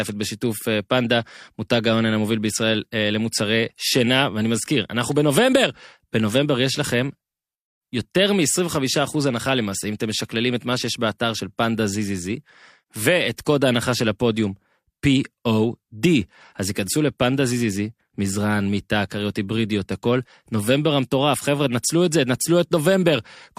בשיתוף אה, פנדה, מותג האונן המוביל בישראל אה, למוצרי שינה, ואני מזכיר, אנחנו בנובמבר! בנובמבר יש לכם יותר מ-25% הנחה למעשה, אם אתם משקללים את מה שיש באתר של פנדה ZZZ, ואת קוד ההנחה של הפודיום. POD. אז היכנסו לפנדה זיזיזי, מזרן, מיטה, כריות היברידיות, הכל. נובמבר המטורף, חבר'ה, נצלו את זה, נצלו את נובמבר.